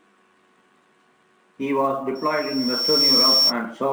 He was deployed in western Europe and served